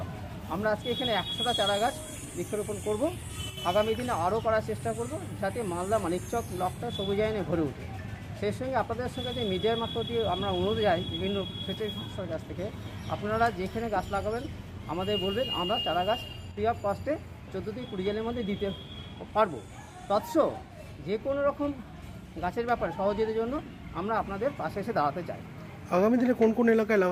আমরা আজকে এখানে একশোটা চারা গাছ বৃক্ষরোপণ করব আগামী দিনে আরও করার চেষ্টা করব যাতে মালদা মানিকচক ব্লকটা সবুজায়নে ভরে উঠে সেই সঙ্গে আপনাদের সঙ্গে যে মিডিয়ার মাত্র দিয়ে আমরা অনুরোধ যাই বিভিন্ন স্বেচ্ছাসেবী সংস্থার কাছ থেকে আপনারা যেখানে গাছ লাগাবেন আমাদের বলবেন আমরা চারা গাছ ফ্রি অফ কস্টে চোদ্দো থেকে কুড়ি জনের মধ্যে দিতে পারবো তৎস যে কোনো রকম গাছের ব্যাপারে সহযোগিতার জন্য আমরা আপনাদের পাশে এসে দাঁড়াতে চাই আগামী দিনে কোন কোন এলাকায়